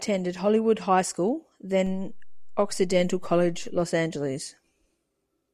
attended Hollywood High School, then Occidental College, Los Angeles.